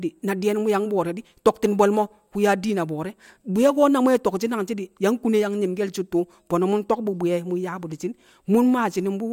yang bo̱o̱re̱ di̱ to̱kti̱n bo̱l mo̱ ku̱ yaa diin a bo̱o̱re̱, bwi̱ye̱ ko̱ na mu̱ we̱ to̱kshi̱ nangshi̱ di̱, yang kune yang nyi̱mke̱l su̱ttu̱. Fo̱no̱ mu̱ nto̱k bu̱ bwi̱yẹ mu̱ nyaa bu̱ di̱shi̱n, mu̱ mmaa shi̱nu̱m bu̱